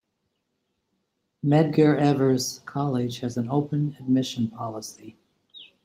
Medgar Evers College has an open admissions policy.